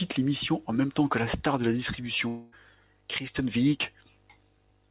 quitte l'émission en même temps que la star de la distribution, Kristen Wiig.